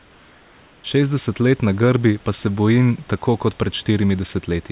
Šestdeset let na grbi, pa se bojim, tako kot pred štirimi desetletji.